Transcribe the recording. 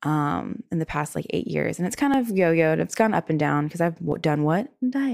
um, in the past like eight years. And it's kind of yo yoed, it's gone up and down because I've done what?